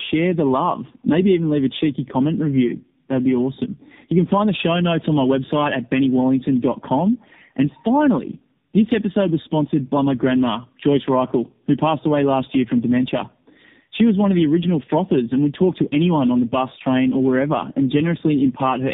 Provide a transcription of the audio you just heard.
share the love. Maybe even leave a cheeky comment review. That'd be awesome. You can find the show notes on my website at bennywallington.com. And finally, this episode was sponsored by my grandma, Joyce Reichel, who passed away last year from dementia. She was one of the original frothers and would talk to anyone on the bus, train, or wherever and generously impart her